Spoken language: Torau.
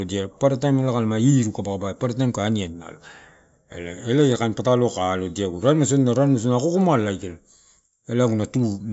aioidia egu paparataim. Kalama iru kabakabai paparataim nalo kai aniani nalo, ela, ela ia kain pataloua kai allodiaegu u, raremaisodina raremaisodina o akomala aikala ela aguna tu